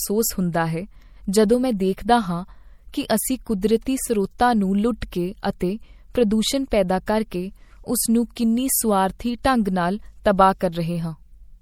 ਅਫ਼ਸੋਸ ਹੁੰਦਾ ਹੈ ਜਦੋਂ ਮੈਂ ਦੇਖਦਾ ਹਾਂ ਕੀ ਅਸੀਂ ਕੁਦਰਤੀ ਸਰੋਤਾਂ ਨੂੰ ਲੁੱਟ ਕੇ ਅਤੇ ਪ੍ਰਦੂਸ਼ਣ ਪੈਦਾ ਕਰਕੇ ਉਸ ਨੂੰ ਕਿੰਨੀ ਸੁਆਰਥੀ ਢੰਗ ਨਾਲ ਤਬਾਹ ਕਰ ਰਹੇ ਹਾਂ।